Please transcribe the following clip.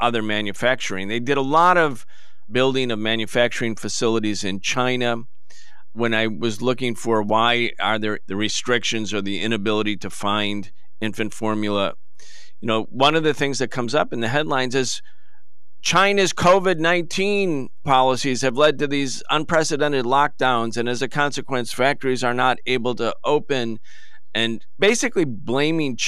other manufacturing. They did a lot of building of manufacturing facilities in China. When I was looking for why are there the restrictions or the inability to find infant formula, you know, one of the things that comes up in the headlines is China's COVID 19 policies have led to these unprecedented lockdowns. And as a consequence, factories are not able to open and basically blaming